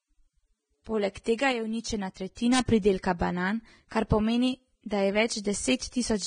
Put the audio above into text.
Poleg tega je uničena tretjina pridelka banan, kar pomeni, da je več deset tisoč